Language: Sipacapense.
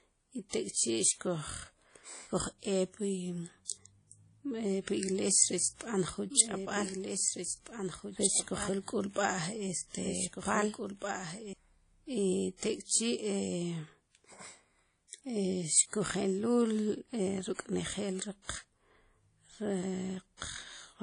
i tek'chi'xkuj eek pri pri igles rech xtb'aan jun ch'b'aal rech xkuj rk'ulb'a este paal tek'chi' xkujeluul e ruk' njeel riq riq